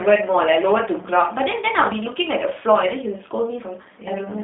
even more like lower to ground but then then I'd be looking at the floor and then he'll scold me for I don't know